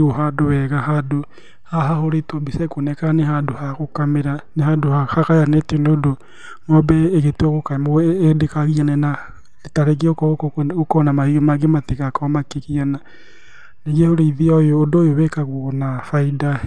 handũ heega, handũ haha hahũrĩitwo mbica nĩhakuoneka nĩ handũ ha gũkamĩra. Nĩ handũ hagayanĩĩtio nĩũndũ ng'ombe ĩgĩtua gũkamwo ndĩkagiyane na, ta rĩngĩ okorwo gũũkũ gũkoragwo na mahiũ mangĩ matigaakorwo makĩgiyana. Ningĩ ũrĩithia ũyũ, ũndũ ũyũ wĩĩkagwo na bainda